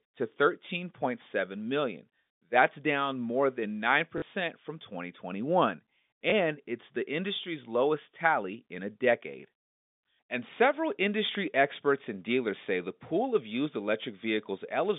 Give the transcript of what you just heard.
to 13.7 million. That's down more than 9% from 2021, and it's the industry's lowest tally in a decade. And several industry experts and dealers say the pool of used electric vehicles eligible